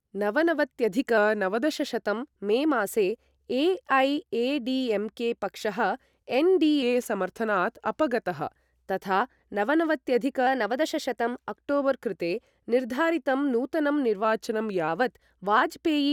नवनवत्यधिक नवदशशतं मे मासे ए.ऐ.ए.डी.एम्.के पक्षः एन्.डी.ए समर्थनात् अपगतः, तथा नवनवत्यधिक नवदशशतं अक्टोबर् कृते निर्धारितं नूतनं निर्वाचनं यावत् वाजपेयी